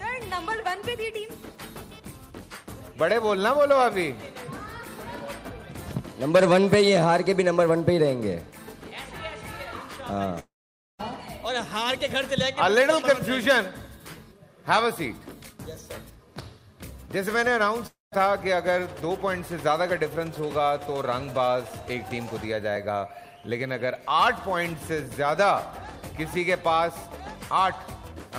Number one पे थी team बड़े बोलना बोलो अभी नंबर वन पे ये हार के भी नंबर वन पे ही रहेंगे हाँ। और हार के घर चले गए little confusion have a seat जैसे मैंने अनाउंस था कि अगर दो पॉइंट से ज़्यादा का डिफरेंस होगा तो रंगबाज एक टीम को दिया जाएगा लेकिन अगर आठ पॉइंट से ज़्यादा किसी के पास आठ